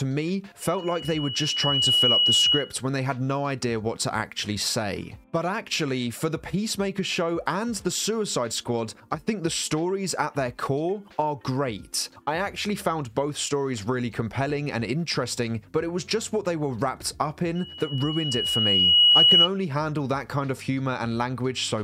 me felt like they were just trying to fill up the script when they had no idea what to actually say. But actually, for the Peacemaker show and the Suicide Squad, I think the stories at their core are great. I actually found both stories really compelling and interesting, but it was just what they were wrapped up in that ruined it for me. I can only handle that kind of humour and language so